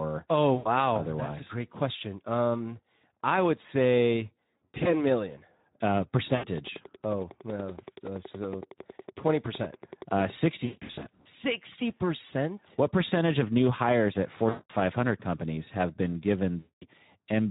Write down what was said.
or oh wow, otherwise. that's a great question. Um, I would say ten million uh, percentage. Oh, uh, uh so twenty percent. Uh, sixty percent. Sixty percent. What percentage of new hires at Fortune 500 companies have been given